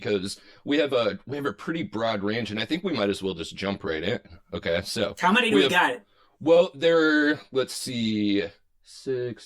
because we have a we have a pretty broad range, and I think we might as well just jump right in. Okay, so how many do we, we have, got? Well, there. Are, let's see, six,